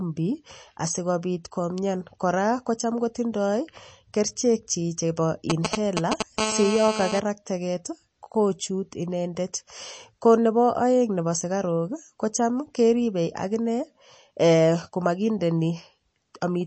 vumbi asikobit komyan kora ko cham kotindoi kerichek chi chebo inhaler si yo kakeral teget kochu inendet ko nebo oeng' nebo sikarok ko cham keribei akine komakindeni